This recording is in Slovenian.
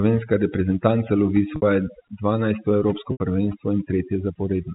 Slovenska reprezentanca lovi svoje dvanajsto evropsko prvenstvo in tretje zaporedno.